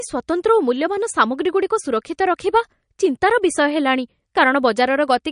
ସ୍ଵତନ୍ତ୍ର ଓ ମୂଲ୍ୟବାନ ସାମଗ୍ରୀଗୁଡ଼ିକ ସୁରକ୍ଷିତ ରଖିବା ଚିନ୍ତାର ବିଷୟ ହେଲାଣି, କାରଣ ବଜାରର ଗତି